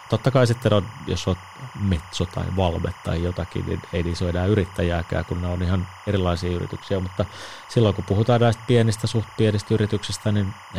Totta kai sitten on, jos olet Metso tai Valve tai jotakin, niin ei niissä ole enää yrittäjääkään, kun ne on ihan erilaisia yrityksiä, mutta silloin kun puhutaan näistä pienistä, suht pienistä yrityksistä, niin